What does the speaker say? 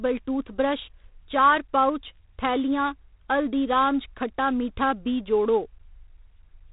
Toothbrush, चार pouch, थैलियां हल्दीराम्ज खट्टा मिट्ठा बी जोड़ो।